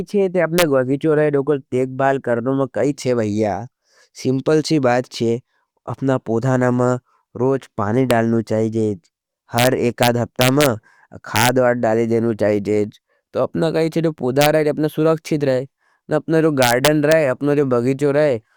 कैचे हज ते अपना बगीचो रहे रोको देखबाल करनो मा कैचे भाईया। सिंपल सी बात चे अपना पोधानमा रोज पानी डालनु चाहिएज। हर एकाद हफ्ता मा खादवाट डालेजेनु चाहिएज। तो आपना कही चेर बोदा रहे हज तो आपना सुराक्षित रहे हज। न अपना जो garden रहे हज आपना जो बगवीचो रहे हज।